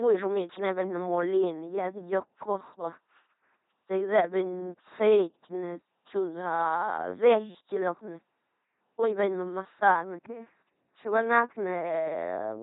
juí shomil chine beñ ne molin lla de yot coba chic sel beñ ceit ne chu seit lone guñ beñ ne masarne que chin ba nacne-